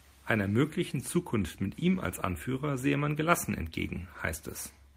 Einer möglichen Zukunft mit ihm als Anführer sehe man gelassen entgegen, heißt es.